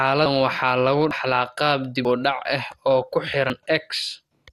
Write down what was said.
Xaaladdan waxaa lagu dhaxlaa qaab dib u dhac ah oo ku xiran X.